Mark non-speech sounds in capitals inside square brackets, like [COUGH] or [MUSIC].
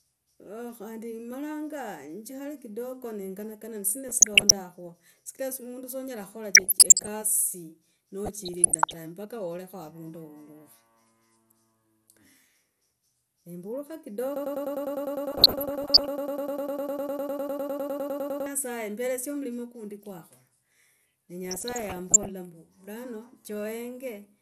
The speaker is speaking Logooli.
[HESITATION] malanga njikhale kidogo ne nganakana sina sirondaho. Sikra mundu sonyela khukhola ekasi nochilila tawe mpaka wolekho avundu wulukho. Ne. bulukha kidogo nyasaye mulimi kundi kwekhola. Ne nyasaye yambola mbu, vulano cho henge